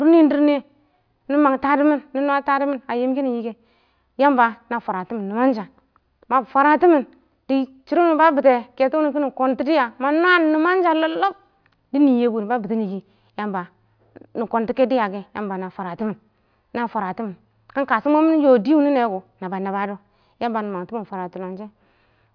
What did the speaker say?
nɪɪn dɪrr nɪyɛ nɪ mang tadʊmɪn nɪ nwa tadʊmɪn a yɪm kɪnɪ yɪm kɛ, yamba na fwara tɪmɪn nɪmangshang na fwaratin dɪ shɪdɔ wɪnɪ ba bɪtɛ, kɛtɔ wɪnɪ kɪnɪ kwnɛntɔ dɪya ma nwam nɪmansha lɔb lɔb dɪ nɪ ɪng yɛbʊ wɪnɪ ba bɪtɪ nɪ kɪ, yamba nɪ kwentɔ kɛ diya kɛ, yamba na fwaratɪmɪn, na fwaratɪmɪn, ka ɪng kashɔ ɪng mɔ mɪ yɔ dɪ wɪnɪ nɛ kɔ naba nabad yamba nɪ mangtɪmɪn fwara tʊlanshɪn